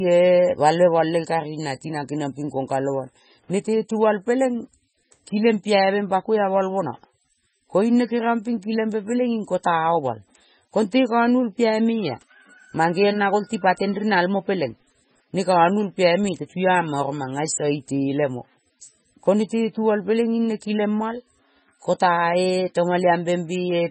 Ti-e balbel mol el kari nati nang keniong ping kongkal omal. Nete tu mol peleng kileng piave bako amal mona kileng piave bako amal koiung ne keriong ping kileng be peleng kileng be peleng ing kota omal konte kanuol piai me-a. Mangeong na gol tipateng ri nalmo peleng. Ne kanuol piai me tuama oro manga sai itele mo, ko nete tual peleng ing ne kilem mol kota-e tomoliambe be-e